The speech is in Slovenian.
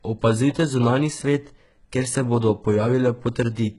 Opazujte zunanji svet, kjer se bodo pojavile potrditve.